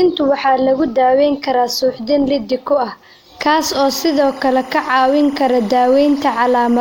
waxa lagu daweyn karaa suuxdin liddi ku ah, kaas oo sidoo kale kaa caawin kara daawaynta calaamadaha